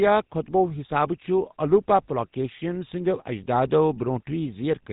خوطبوٚ حِسابہٕ چھِ الوُپا پُلاکیشِن سٕندِیو اجدادو برونٹھیہ زیر